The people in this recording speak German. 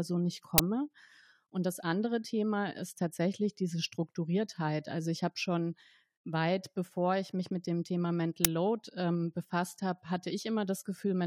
so nicht komme. Und das andere Thema ist tatsächlich diese Strukturiertheit. Also ich habe schon weit bevor ich mich mit dem Thema Mental Load ähm, befasst habe, hatte ich immer das Gefühl,